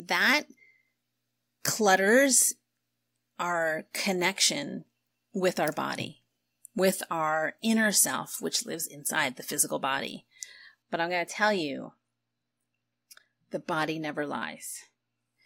That clutters our connection with our body, with our inner self, which lives inside the physical body. But I'm going to tell you, the body never lies.